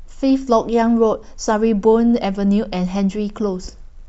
Fifth Lok Yang Road Sarimbun Avenue and Hendry Close